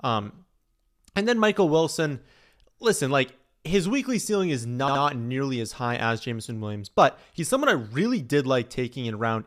Um, and then Michael Wilson, listen, like his weekly ceiling is not nearly as high as Jameson Williams, but he's someone I really did like taking in round